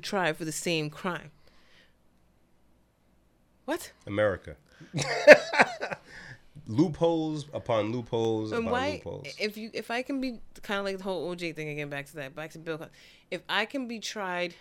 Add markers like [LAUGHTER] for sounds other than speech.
try for the same crime. What? America. [LAUGHS] loopholes upon loopholes and upon why, loopholes. If you, if I can be kind of like the whole OJ thing again, back to that, back to Bill. If I can be tried